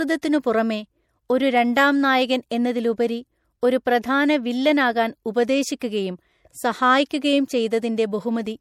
സൗഹൃദത്തിനുപുറമെ, ഒരു രണ്ടാം നായകൻ എന്നതിലുപരി ഒരു പ്രധാന വില്ലൻ ആകാൻ ഉപദേശിക്കുകയും സഹായിക്കുകയും ചെയ്തതിന്റെ ബഹുമതി